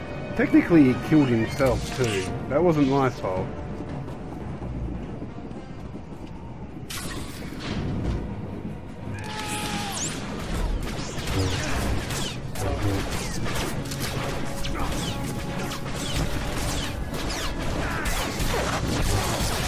Technically he killed himself too. That wasn't my fault.